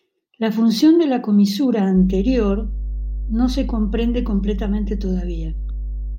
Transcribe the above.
La función de la comisura anterior no se comprende completamente todavía.